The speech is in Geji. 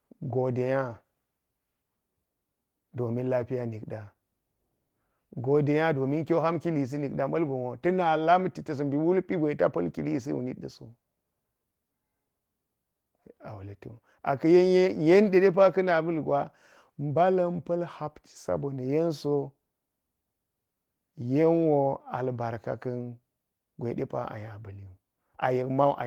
gode nya, domin lafiya nikɗa, gode nya domin kyo han kilhisi nikaɗa ma̱lgon wo ta̱ na̱malanti ta̱s nbi wulpi gwe ta pa̱ l kilisi wu nitɗa so lek a wule to a ka̱ yen yenɗe yende de pa ka̱ na̱ma mbit gwa mbala̱n pa̱l hapti sa bonna̱ yen so yan wo albarka ka̱n gwe ɗe pa a nya ba̱li wu a̱yek mau a